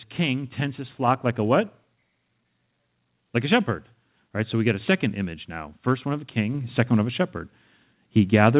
king tends his flock like a what? Like a shepherd, right? So, we get a second image now. First one of a king, second one of a shepherd. He gathers